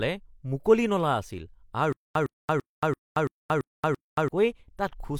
মুকলি নলা আছিল আৰু নকৰাকৈ তাত খোজ